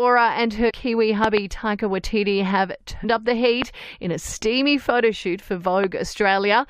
Ora and her Kiwi hubby Taika Waititi have turned up the heat in a steamy photo shoot for Vogue Australia.